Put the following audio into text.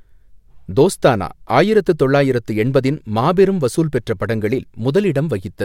தோஸ்தானா ஆயிரத்து தொள்ளாயிரத்து எண்பதின் மாபெரும் வசூல் பெற்ற படங்களில் முதலிடம் வகித்தது.